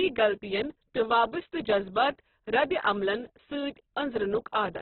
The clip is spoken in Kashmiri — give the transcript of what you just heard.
غلطین تہٕ وابسطہٕ جذبٲتۍ ردِعملن سۭتۍ انزرٕنک عادتھ۔